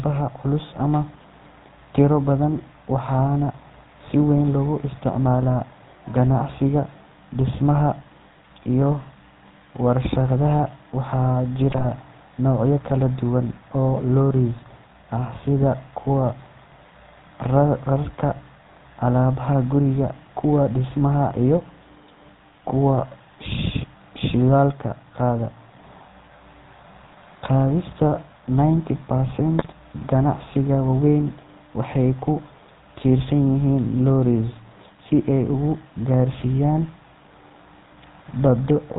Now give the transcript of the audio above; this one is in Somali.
culus ama tiro badan, waxaana si weyn loogu isticmaalaa ganacsiga, dhismaha, iyo warshadaha. Waxaa jira noocyo kala duwan oo lorries ah sida kuwa rarta alaabada guriga, kuwa dhismaha, iyo kuwa shidaalka qaada. Qiyaastii ninety percent ganacsiyada waaweyn waxay ku tiirsan yihiin lorries si ay u gaarsiiyaan badeecooyinka